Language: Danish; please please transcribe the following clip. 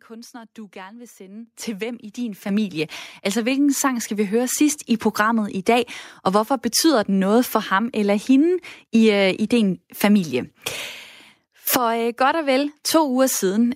kunstner du gerne vil sende til hvem i din familie. Altså, hvilken sang skal vi høre sidst i programmet i dag, og hvorfor betyder den noget for ham eller hende i, øh, i din familie? For øh, godt og vel to uger siden,